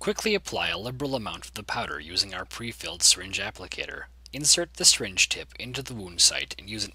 Quickly apply a liberal amount of the powder using our pre-filled syringe applicator, Insert the syringe tip into the wound site and use an